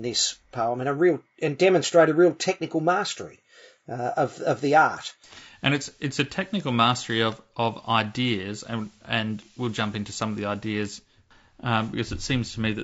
this poem and a real and demonstrate a real technical mastery uh, of of the art. And it's it's a technical mastery of of ideas, and and we'll jump into some of the ideas um, because it seems to me that